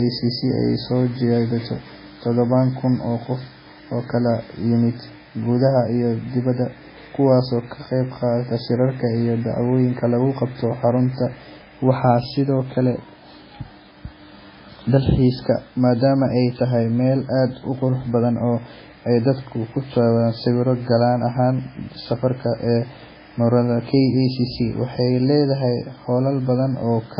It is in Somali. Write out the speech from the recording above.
KICC ay soo jiidato tobannaan kun oo qof oo ka kala yimaada gudaha iyo dibadda, kuwaasoo ka qeyb gala shirarka iyo dhacdooyinka lagu qabto xarunta. Waxaa sidoo kale xaruntan loo adeegsadaa dalxiis, maadaama ay tahay meel aad u qurux badan oo ay dadku ku qaataan sawirro, gaar ahaan saqafka sare ee munaaradda. KICC waxay leedahay hoolal badan oo